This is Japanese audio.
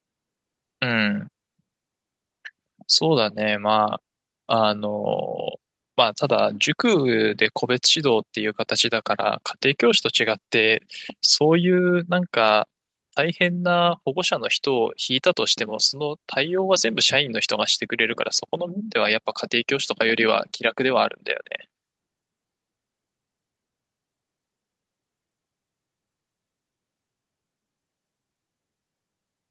うん。そうだね。まあ、あの、まあ、ただ、塾で個別指導っていう形だから、家庭教師と違って、そういうなんか、大変な保護者の人を引いたとしても、その対応は全部社員の人がしてくれるから、そこの面ではやっぱ家庭教師とかよりは気楽ではあるんだよね。